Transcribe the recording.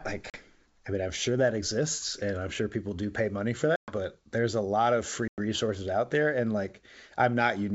like I mean, I'm sure that exists and I'm sure people do pay money for that, but there's a lot of free resources out there and like I'm not unique